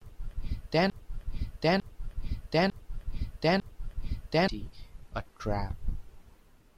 Then a trap.